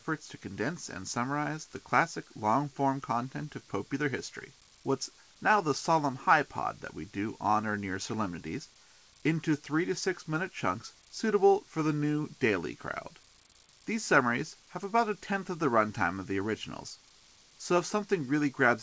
efforts to condense and summarize the classic long form content of popular history, what's now the solemn high pod that we do on or near solemnities, into three to six minute chunks suitable for the new daily crowd. These summaries have about a tenth of the runtime of the originals, so if something really grabs